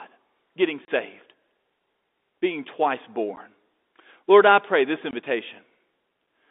getting saved, being twice born. Lord, I pray this invitation.